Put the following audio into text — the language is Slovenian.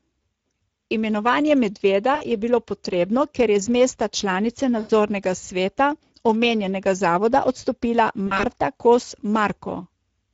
Imenovanje Medveda je bilo potrebno, ker je z mesta članice nadzornega sveta omenjenega zavoda odstopila Marta Kos Marko.